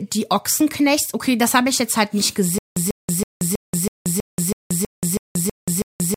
die Ochsenknechts. Okay, das habe ich jetzt halt nicht gesehen, wäre